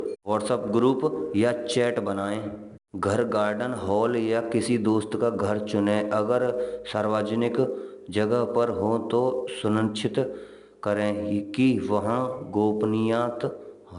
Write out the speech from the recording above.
What's app group या chat बनाए। घर, गार्डन, हॉल या किसी दोस्त का घर चुने अगर सार्वजनिक जगह पर हो तो सुनिश्चित करे की वहाँ गोपनीयता